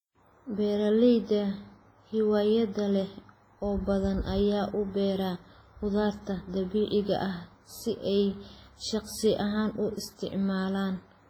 Beeralayda hiwaayadda leh oo badan ayaa u beera khudaarta dabiiciga ah si ay shakhsi ahaan u isticmaalaan.